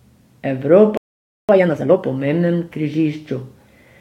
Evropa je na zelo pomembnem križišču.